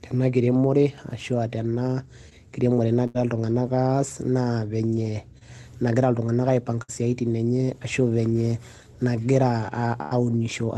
tena kiremore ashua tena kiremore nagira iltung'anak aas naa venye nagira iltung'anak aipanga isiaitin enye ashu venye nagira aunisho